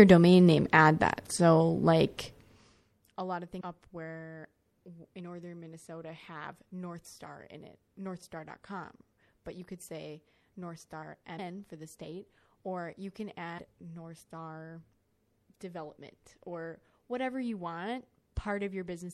domain name add that. So like a lot of things up where in northern Minnesota have North Star in it, northstar.com. But you could say North Star MN for the state, or you can add North Star Development or whatever you want, part of your business